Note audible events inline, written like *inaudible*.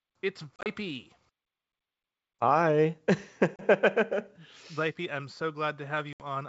It's Vipey. Hi. *laughs* Vipey, I'm so glad to have you on.